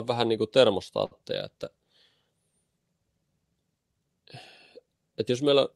vähän niin kuin termostaatteja, että, että jos meillä